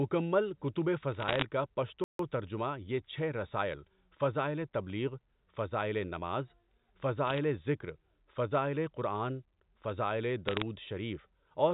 مکمل کُتُبِ فضائل کا پشتو ترجمہ یہ چھ رسائل فضائلِ تبلیغ، فضائلِ نماز، فضائلِ ذکر، فضائلِ قرآن، فضائلِ درود شریف اور